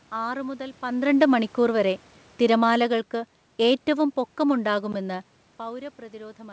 ആറ് മുതൽ പന്ത്രണ്ട് മണിക്കൂർ വരെ തിരമാലകൾക്ക് ഏറ്റവും പൊക്കം ഉണ്ടാകുമെന്ന് പൗരപ്രതിരോധ